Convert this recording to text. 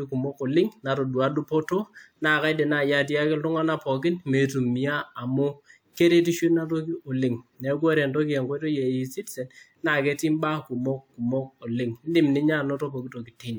kumok natodua dupoto naa kaidim naai atiaki iltung'anak pookin meitumia amu keretisho ina toki oleng. Neeku ore entoki enkoitoi e eCitizen naa ketii imbaak kumok kumok oleng. Iindim ninye anoto pooki toki teine